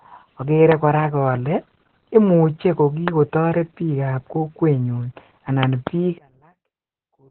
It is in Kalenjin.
okere kora olee imuche ko kikotoret biikab kokwenyun anan biik alak